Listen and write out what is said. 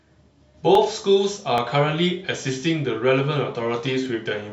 both schools are currently assisting the relevant authorities with their